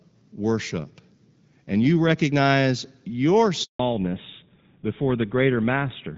worship. And you recognize your smallness before the greater master